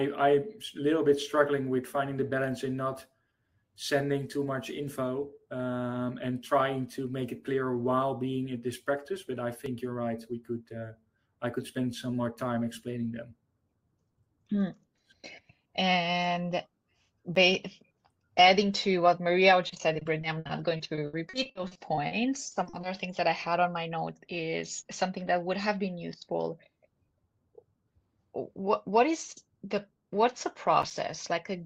I'm a little bit struggling with finding the balance in not sending too much info um, and trying to make it clear while being at this practice. But I think you're right. We could, uh, I could spend some more time explaining them. Mm. And adding to what Maria already said, Brittany, I'm not going to repeat those points. Some other things that I had on my note is something that would have been useful. What what is the what's a process like a